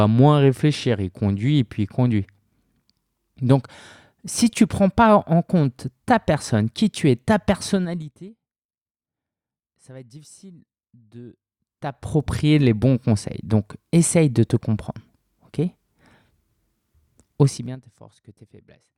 moins réfléchir. Il conduit et puis il conduit. Donc si tu prends pas en compte ta personne, qui tu es, ta personnalité, ça va être difficile de t'approprier les bons conseils. Donc essaye de te comprendre. Aussi bien tes forces que tes faiblesses.